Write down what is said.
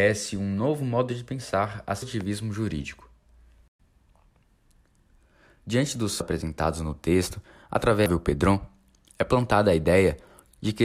cresce um novo modo de pensar acerca positivismo jurídico. Diante dos apresentados no texto, através Flávio Pedron, é plantada a ideia de que